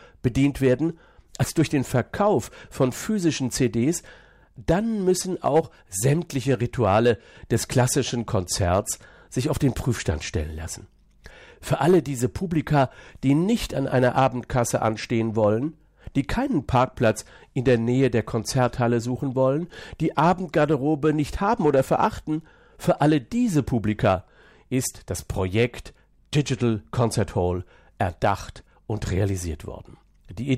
bedient werden, als durch den Verkauf von physischen CDs dann müssen auch sämtliche Rituale des klassischen Konzerts sich auf den Prüfstand stellen lassen. Für alle diese Publika, die nicht an einer Abendkasse anstehen wollen, die keinen Parkplatz in der Nähe der Konzerthalle suchen wollen, die Abendgarderobe nicht haben oder verachten, für alle diese Publika ist das Projekt Digital Concert Hall erdacht und realisiert worden. Die